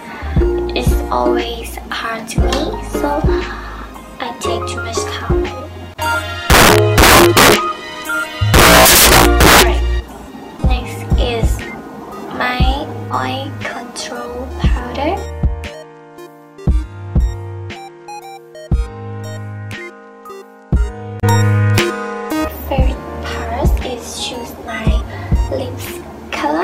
it's always hard to me so I take too much time right. next is my eye control powder Thank you. color.